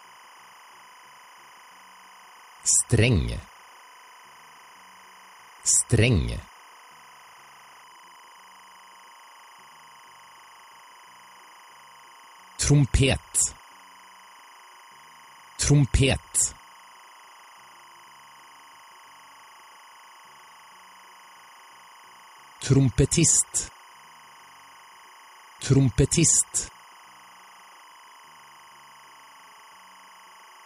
streng streng trompet trompet trompetist trompetist